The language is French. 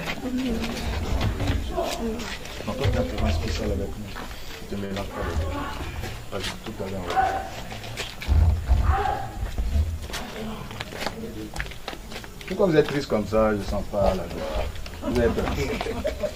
soir. En tant qu'intervenant spécial avec nous, je te mélange pas avec tout à l'heure. Pourquoi vous êtes triste comme ça Je ne sens pas la joie. Vous êtes